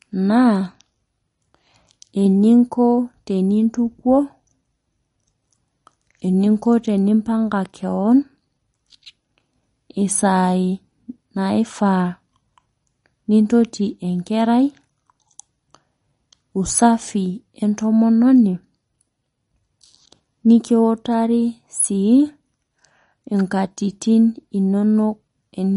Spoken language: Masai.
naa eninko tenintukuo, eniko tenimpang'a kewon, isaii naishaa nintoti enkerai, usafi entomononi, nekiutari sii inkatitin inono